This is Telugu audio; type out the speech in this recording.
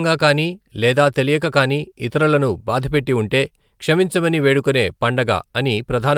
కానీ లేదా తెలియక కానీ ఇతరులను బాధపెట్టి ఉంటే క్షమించమని వేడుకునే పండగ అని ప్రధాన